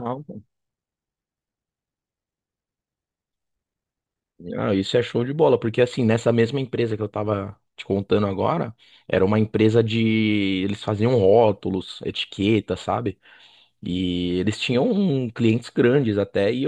Ah, isso é show de bola, porque assim, nessa mesma empresa que eu tava te contando agora, era uma empresa de. Eles faziam rótulos, etiqueta, sabe? E eles tinham um- clientes grandes até, e